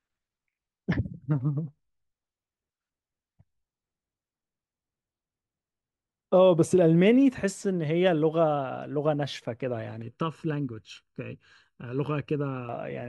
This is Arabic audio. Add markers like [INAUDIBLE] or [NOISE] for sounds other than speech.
[LAUGHS] اه بس الالماني تحس ان هي لغه لغه ناشفه كده يعني tough language اوكي لغه كده